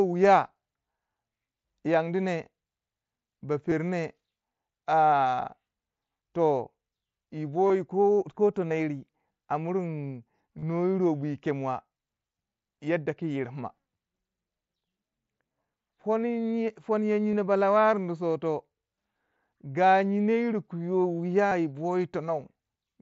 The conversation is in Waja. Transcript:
wiya yandi ne ba per ne a toh yi bo yi ko tono yiri a miringu nuwa yiro bu yi ken mwa yad da ku yi yir pima poni poniya nyino ba yarini so ko, ga nyino yir ku yo wuya yi boyi tono